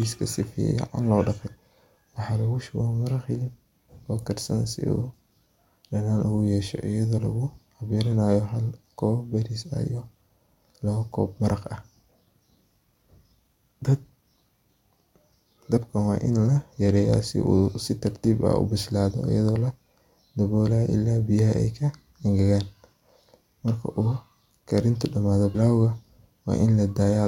bariiska sifica lodagay, waxa lagushuwa maraqii oo karsan si uu danan oguyesho iyado lagudaro koob bariis ah iyo lawo koob maraq ah, dabka wa in layareya si uu si tartib ah ubislado, waladabola ila ay biyaha kaengagan, marka uu karinta damado wa in ladaya